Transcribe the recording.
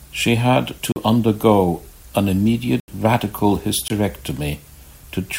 She had to undergo an immediate radical hysterectomy to